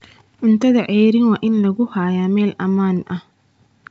Cuntada ceeriin waa in lagu hayaa meel ammaan ah.